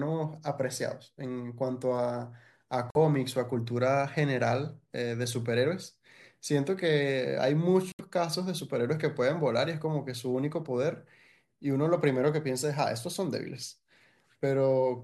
menos apreciados en cuanto a, a cómics o a cultura general eh, de superhéroes. Siento que hay muchos casos de superhéroes que pueden volar y es como que su único poder y uno lo primero que piensa es, ah, estos son débiles. Pero